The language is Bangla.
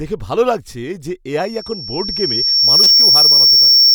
দেখে ভালো লাগছে যে এ.আই এখন বোর্ড গেমে মানুষকেও হার মানাতে পারে।